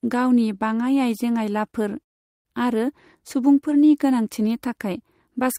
गावनि बाङाय आयजें आयलाफोर आरो सुबुंफोरनि गोनांथिनि थाखाय